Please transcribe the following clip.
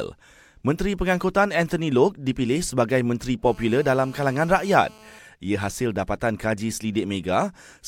Menteri Pengangkutan Anthony Lok dipilih sebagai menteri popular dalam kalangan rakyat. Ia hasil dapatan kaji selidik mega